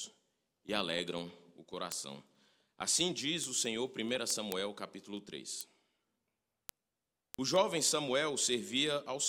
e alegram o coração. Assim diz o Senhor, 1 Samuel, capítulo 3. O jovem Samuel servia ao